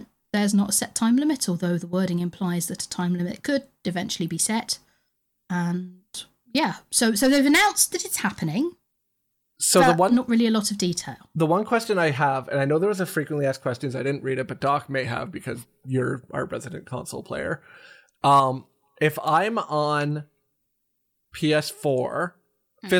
there's not a set time limit, although the wording implies that a time limit could eventually be set and yeah, so so they've announced that it's happening. So the one not really a lot of detail. The one question I have, and I know there was a frequently asked questions, I didn't read it, but Doc may have because you're our resident console player. Um, if I'm on PS4 mm-hmm.